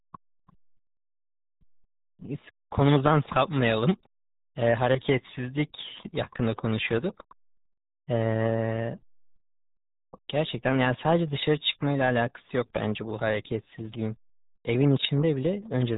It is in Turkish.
Biz konumuzdan sapmayalım. e, hareketsizlik hakkında konuşuyorduk. E, gerçekten yani sadece dışarı çıkmayla alakası yok bence bu hareketsizliğin. Evin içinde bile önceden